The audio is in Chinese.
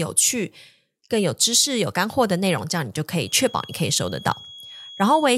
有趣、更有知识、有干货的内容，这样你就可以确保你可以收得到。然后我也